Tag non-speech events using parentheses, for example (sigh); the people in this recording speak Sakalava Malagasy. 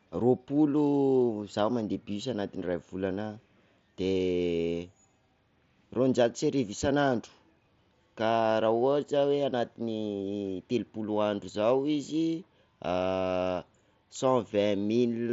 roapolo zaho mande bus anatin'ny iray volana, de roanjato sy arivo isan'andro, ka raha ohatra hoe anatin'ny telopolo andro zao izy de (hesitation) cent vingt mille